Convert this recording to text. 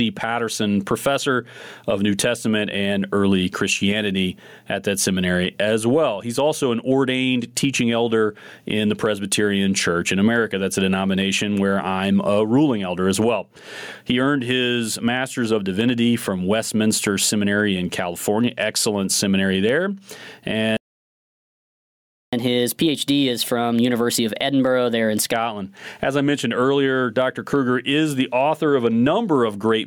Patterson Professor of New Testament and Early Christianity at that seminary as well. He's also an ordained teaching elder in the Presbyterian Church in America. That's a denomination where I'm a ruling elder as well. He earned his Master's of Divinity from Westminster Seminary in California, excellent seminary there, and his PhD is from University of Edinburgh there in Scotland. As I mentioned earlier, Dr. Kruger is the author of a number of great